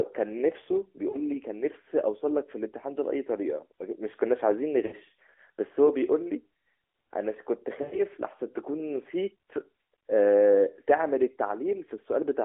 كان نفسه بيقول لي كان نفسي اوصل لك في الامتحان ده باي طريقه مش كناش عايزين نغش بس هو بيقول لي انا ش- كنت خايف لحسن تكون نسيت آه، تعمل التعليل في السؤال بتاع